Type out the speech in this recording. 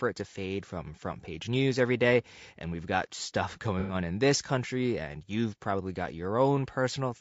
for it to fade from front page news every day. And we've got stuff going on in this country, and you've probably got your own personal